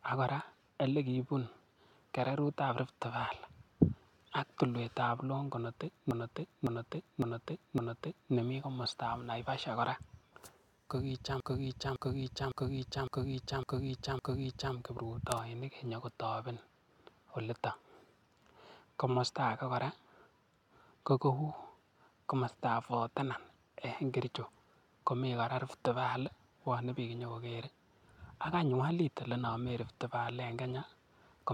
Ak kora ole kibun kererutab Rift Valley ak tulwetab Longonot nemi komostab Naivasha kora. Kogicham kiprutoinik konyokotoben olito. Komosta age kora ko kou komostab Fort Tenan en Kericho komi kora Rift Valley, bwone biik konyokokere. Ak any walit ole inome Rift Valley en Kenya